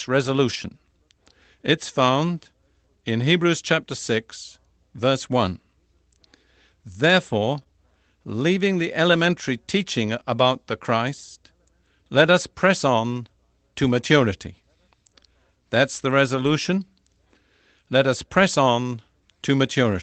resolution. It's found in Hebrews chapter 6, verse 1. Therefore, leaving the elementary teaching about the Christ, let us press on to maturity. That's the resolution. Let us press on to maturity.